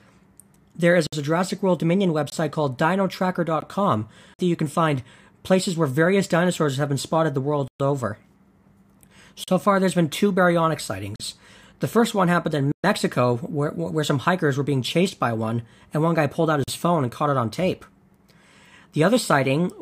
There is a Jurassic World Dominion website called dinotracker.com that you can find places where various dinosaurs have been spotted the world over. So far, there's been two baryonyx sightings. The first one happened in Mexico, where, where some hikers were being chased by one, and one guy pulled out his phone and caught it on tape. The other sighting